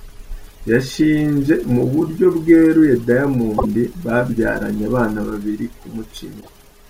Yashinje mu buryo bweruye Diamond babyaranye abana babiri kumuca inyuma.